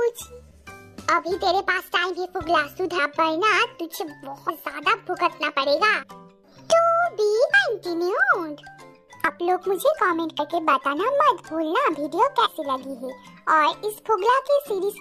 जी अभी भी तेरे पास टाइम है फुगला सुधर जा वरना तुझे बहुत ज्यादा भुगतना पड़ेगा टू बी कंटिन्यूड आप लोग मुझे कमेंट करके बताना मत भूलना वीडियो कैसी लगी है और इस फुगला की सीरीज